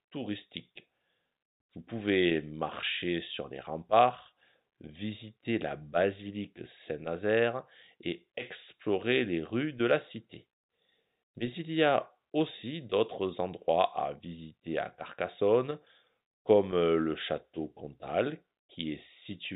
touristique. Vous pouvez marcher sur les remparts, visiter la basilique Saint-Nazaire et explorer les rues de la cité. Mais il y a aussi d'autres endroits à visiter à Carcassonne, comme le château Comtal, qui est situé